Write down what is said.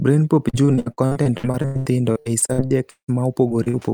Brainpop Jr. Kontent mar nyithindo ei subjekts maopogore